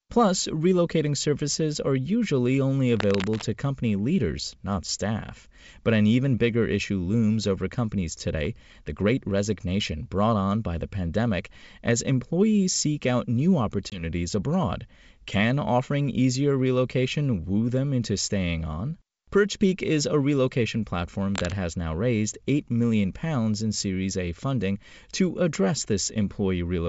Plus, relocating services are usually only available to company leaders, not staff. But an even bigger issue looms over companies today the great resignation brought on by the pandemic as employees seek out new opportunities abroad. Can offering easier relocation woo them into staying on? PerchPeek is a relocation platform that has now raised £8 million in Series A funding to address this employee